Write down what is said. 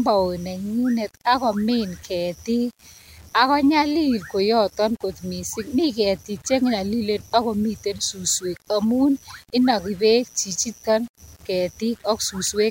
compound nenyinet ako min ketik. Nyalil koioto. Mi ketik che nyalilen ako miten suswek amun inagi peek chito ketik ak suswek